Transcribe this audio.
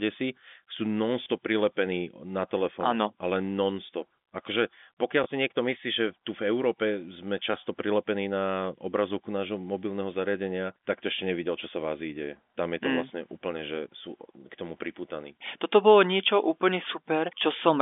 desi, sú non-stop prilepení na telefón. Áno. Ale non-stop. Akože pokiaľ si niekto myslí, že tu v Európe sme často prilepení na obrazovku nášho mobilného zariadenia, tak to ešte nevidel, čo sa vás ide. Tam je to mm. vlastne úplne, že sú k tomu priputaní. Toto bolo niečo úplne super, čo som